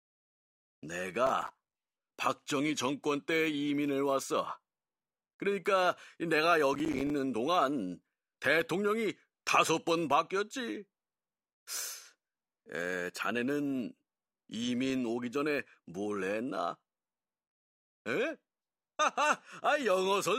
내가 박정희 정권 때 이민을 왔어. 그러니까 내가 여기 있는 동안 대통령이 다섯 번 바뀌었지. 에, 자네는 이민 오기 전에 뭘 했나? 에? 하하, 아, 영어